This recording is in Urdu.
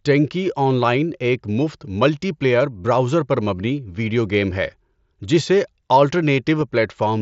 ٹینکی آن لائن ایک مفت ملٹی پلیئر، براؤزر پر مبنی، ویڈیو گیم ہے جسے آلٹرنیٹیوا پلیٹفارم